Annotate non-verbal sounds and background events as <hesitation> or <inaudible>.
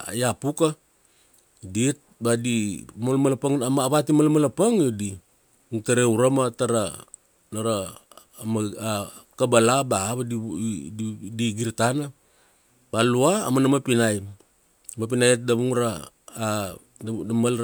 iap uka, di, ba di malamalapang, a vat i malamalapang io di, vung taria urama tara, na ra, <hesitation> kabala ba ava na di, i, di igir tana. Bea lua a mana mapinai. Mapinai iat da vung ra, <hesitation> da mal